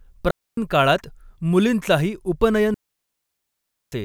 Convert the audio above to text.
प्राचीन काळात मुलींचाही उपनयन असे.